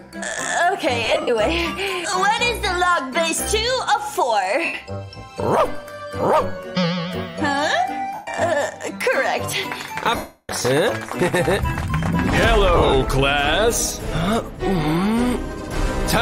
huh? okay, anyway. What is the log base 2 of 4? Huh? Correct. Of course. Huh? Hello, class. Huh? Mm -hmm.